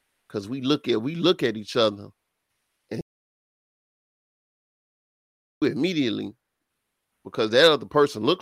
Cause we look at we look at each other and immediately because that other person look